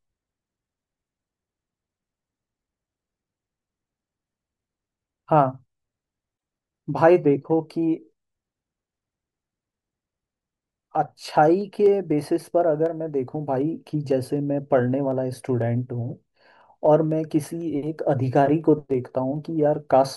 हाँ भाई देखो कि अच्छाई के बेसिस पर अगर मैं देखूं भाई कि जैसे मैं पढ़ने वाला स्टूडेंट हूँ और मैं किसी एक अधिकारी को देखता हूँ कि यार काश